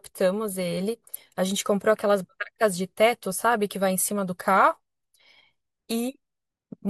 adaptamos ele. A gente comprou aquelas barracas de teto, sabe, que vai em cima do carro e